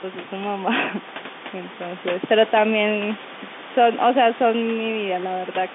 puso su mamá. Entonces, pero también son, o sea, son mi vida, la verdad,